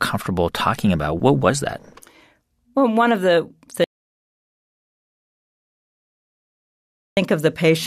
comfortable talking about. What was that? Well, one of the things think of the patient